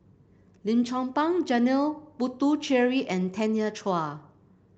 Lim Chong Pang Janil Puthucheary and Tanya Chua